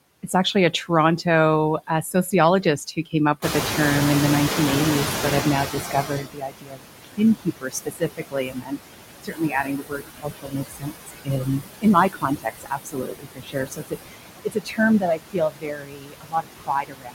It's actually a Toronto uh, sociologist who came up with the term in the 1980s that I've now discovered the idea of kin keeper specifically. And then certainly adding the word cultural makes sense in, in my context, absolutely for sure. So it's a, it's a term that I feel very, a lot of pride around